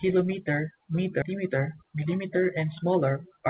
kilometre, metre, centimetre, millimetre, and smaller